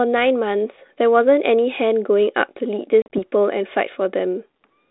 nine months there wasn't any hand going up to lead these people and fight for them